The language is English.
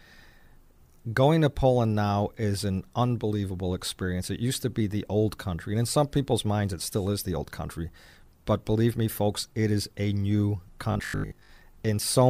going to Poland now is an unbelievable experience. It used to be the old country, and in some people's minds, it still is the old country. But believe me, folks, it is a new country in so